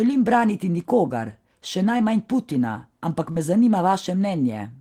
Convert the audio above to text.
želim braniti nikogar, še najmanj Putina, ampak me zanima vaše mnenje.